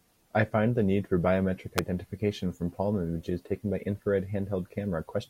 I find the need for biometric identification from palm images taken by infrared handheld camera